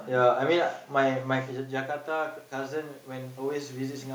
ya I mean my my Jakarta cousin when always visit